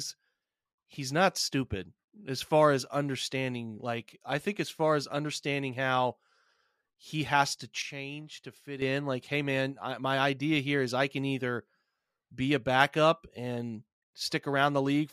He's not stupid as far as understanding like i think as far as understanding how he has to change to fit in like hey man I, my idea here is i can either be a backup and stick around the league